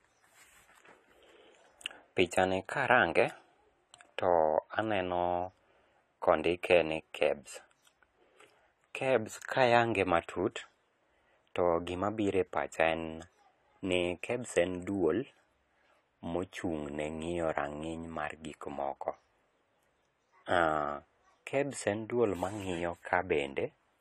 pichani ka arange, to aneno ka ondike ni KEBS. KEBS ka ayange matut, to gima biro e pacha en ni KEBS en duol ma ochung' ne ngíyo ranginy mar gik moko. KEBS en duol ma ngíyo ka bende